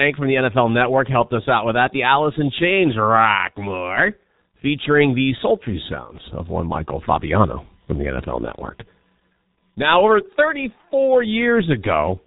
Rank from the NFL Network helped us out with that. The Alice in Chains rock more, featuring the sultry sounds of one Michael Fabiano from the NFL Network. Now, over 34 years ago,